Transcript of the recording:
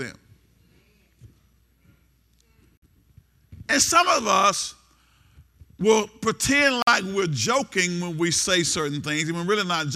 them. And some of us will pretend like we're joking when we say certain things, and we're really not